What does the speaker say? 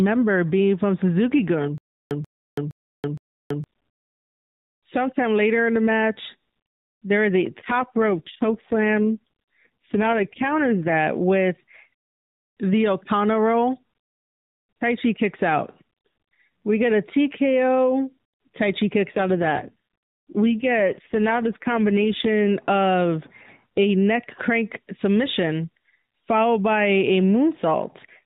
member being from Suzuki Gun, Sometime later in the match, there is a top rope choke slam. Sanada counters that with the O'Connor roll. Taichi kicks out. We get a TKO. Taichi kicks out of that. We get Sanada's combination of a neck crank submission followed by a moonsault.